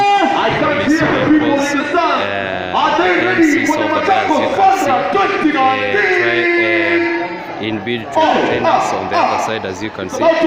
build trainers on the other side as you can see. Uh